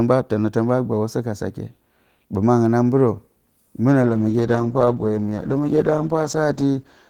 ɓa zɨmǝ, tǝn ɓa gbǝrǝsǝ ka sakye. Ɓǝ mangɨn a mbɨrǝ, mɨnǝ lǝmǝgye da hǝmɨnpwa aa boyo miye, lǝmǝgye da hǝmɨnpwa a sa atɨ,